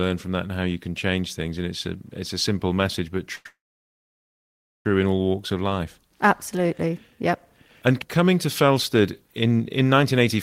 learn from that and how you can change things and it's a it's a simple message but true in all walks of life. Absolutely. Yep. And coming to Felsted in in 1985,